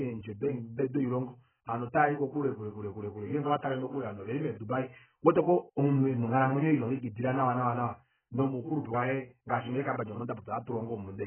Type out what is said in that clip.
keendje doilongo ovanhu otavai kokule kule kule ngeenge owatale nokuli ovanhu oveli mee dubai ouweteko omunhu ena onghalamwenyo eili longekidila nawa nawa nawa nomo ukulupe waye ngaashi mee campany omo ndapopya hatulongo dee